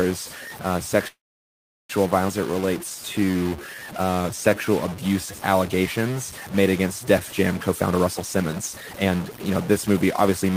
uh, sexual violence as it relates to uh, sexual abuse allegations made against Def Jam co-founder Russell Simmons. And you know, this movie obviously